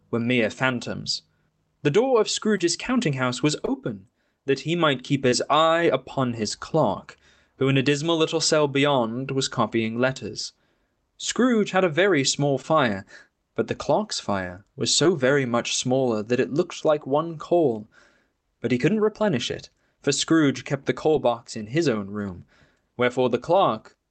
were mere phantoms. The door of Scrooge's counting house was open, that he might keep his eye upon his clerk, who in a dismal little cell beyond was copying letters. Scrooge had a very small fire, but the clerk's fire was so very much smaller that it looked like one coal. But he couldn't replenish it, for Scrooge kept the coal box in his own room, wherefore the clerk